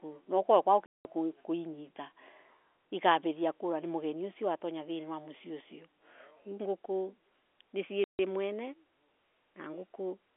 nokorwe nikwaaukite kuinyita. Ikambiriria kura nimugeni ucio watonyathiini wa mucii ucio. Nguku niciici mwene na